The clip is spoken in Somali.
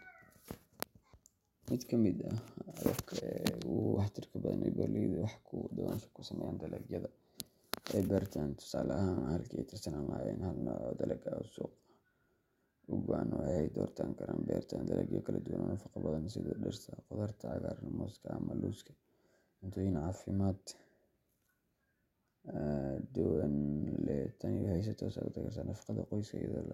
hal nooc oo dalag ah oo suuq u go’an, waxay dooran karaan inay beertaan dalagyo kala duwan oo nafaqo badan leh sida digirta, khudaarta cagaaran, mooska, ama lowska, si ay u helaan cuntooyin kala duwan oo caafimaad leh. Tani waxay si toos ah u taageertaa nafaqada qoyska, iyadoo